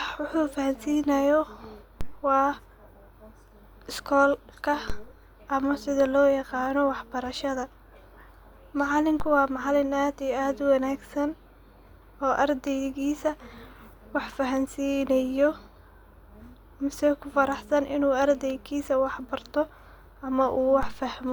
fahansinayo waa schoolka ama sidha loo yiqano wax barashada ,macalinka waa maalin aad iyo aad u wanagsan oo ardeygisa wax fahansinayo misena ku farahsan inu ardeygisa wax barto ama uu wax fahmo